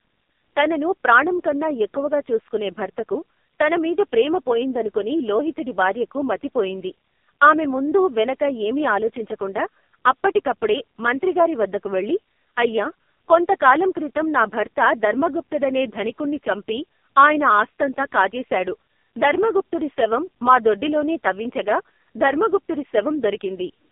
తనను ప్రాణంకన్నా ఎక్కువగా చూసుకునే భర్తకు తనమీద ప్రేమ పోయిందనుకుని లోహితుడి భార్యకు మతిపోయింది. ఆమె ముందు వెనక ఏమీ ఆలోచించకుండా అప్ప్పటికప్పుడే మంత్రిగారివద్దకు వెళ్ళి, అయ్యా కొంతకాలంక్రితం నాభర్త ధర్మగుప్తుడనే ధనికుణ్ణి చంపి ఆయన ఆస్తంతా కాజేశాడు. ధర్మగుప్తుడి శవం మా దొడ్డిలోనే తవ్వించగా ధర్మగుప్తుడి శవం దొరికింది.